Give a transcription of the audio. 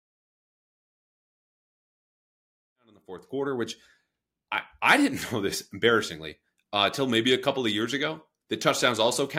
if you exclude Kevin Harris's 18 yard touchdown in the fourth quarter, which I, I didn't know this embarrassingly uh, till maybe a couple of years ago the touchdowns also